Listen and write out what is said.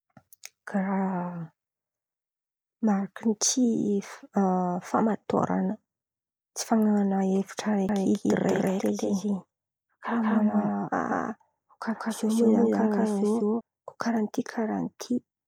karàha mariky ny tsy famatôran̈a, tsy fanan̈ana hevitry raiky direkity zen̈y amy raha karaha ziô na karaha ziô, karàha ty karàha ty,